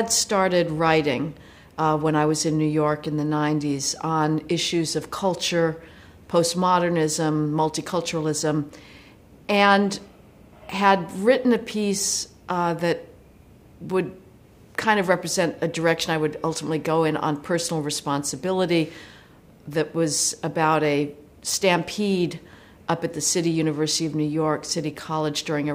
started writing uh, when I was in New York in the 90s on issues of culture, postmodernism, multiculturalism, and had written a piece uh, that would kind of represent a direction I would ultimately go in on personal responsibility that was about a stampede up at the City University of New York City College during a